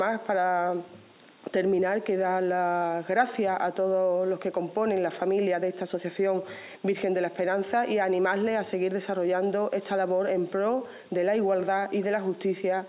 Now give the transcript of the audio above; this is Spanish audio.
más para terminar que dar las gracias a todos los que componen la familia de esta asociación Virgen de la Esperanza y animarles a seguir desarrollando esta labor en pro de la igualdad y de la justicia